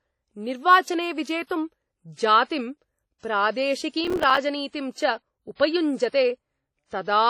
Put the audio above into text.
निर्वाचने विजेतुं जातिं, प्रादेशिकीं राजनीतिं च उपयुञ्जते तदा